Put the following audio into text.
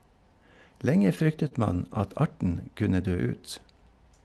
Lenge fryktet man at arten kunne dø ut.